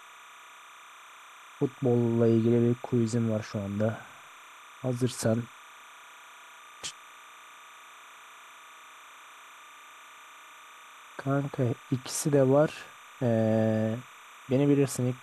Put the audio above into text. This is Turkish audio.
Futbolla ilgili bir quizim var şu anda. Hazırsan. Kanka ikisi de var. Ee, beni bilirsin